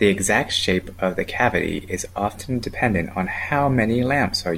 The exact shape of the cavity is often dependent on how many lamps are